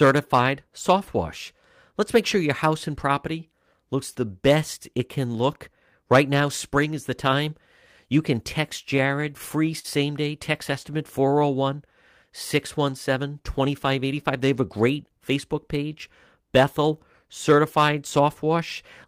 Certified Soft Wash. Let's make sure your house and property looks the best it can look. Right now, spring is the time. You can text Jared, free same day text estimate 401 617 2585. They have a great Facebook page, Bethel certified soft wash,